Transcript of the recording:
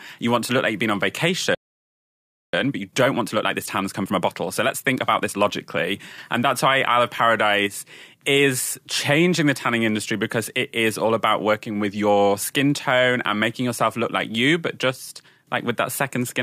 you want to look like you've been on vacation, but you don't want to look like this tan's come from a bottle. So let's think about this logically, and that's why Isle of Paradise is changing the tanning industry because it is all about working with your skin tone and making yourself look like you, but just like with that second skin